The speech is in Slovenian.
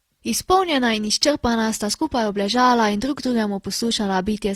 Izpolnjena in izčrpana sta skupaj obležala in drug drugemu poslušala bitje